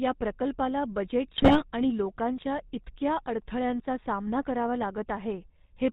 या प्रकल्पाला बजेटच्या आणि लोकांच्या इतक्या अडथळ्यांचा सामना करावा लागत आहे हे